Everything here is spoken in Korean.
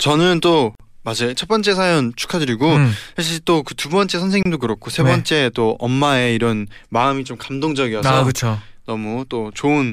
저는 또 맞아요. 첫 번째 사연 축하드리고 음. 사실 또 그 두 번째 선생님도 그렇고 세 네. 번째 또 엄마의 이런 마음이 좀 감동적이어서 아, 너무 또 좋은